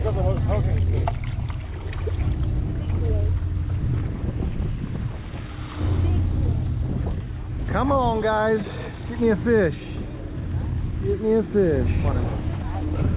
Okay. Come on, guys. Get me a fish. Get me a fish. Come